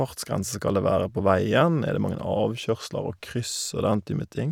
fartsgrense skal det være på veien, er det mange avkjørsler og kryss og den type ting.